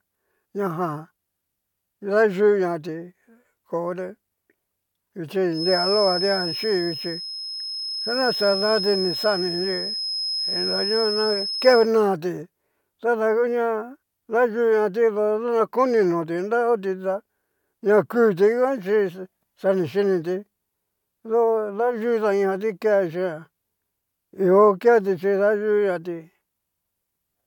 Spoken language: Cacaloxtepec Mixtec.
ña jan dayuñati kore vichi ni nria lokadia jan xii vichi xana xa dati ni xani ni nroño naa ke nati tada nguña dayu ñati do na koni noti nra hoti dá ña kuti nguan chi xa ni chiniti tó dayutanña kiti kiadichi jan hio keti chí dayú ñati.